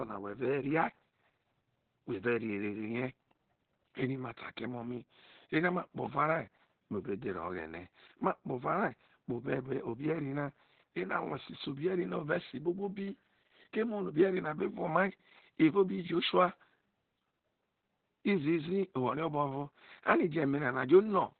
na we ve ria were ria we re ria eri ma ta ke, emo mi kpoova rai kpo obo edhera ogherie ma kpo ovaria kpo o̱bo̱ ebe eri na re aruese se obe eri na keme obe eri na be vao omai erau obe i joshu enijo̱ eme nana jo no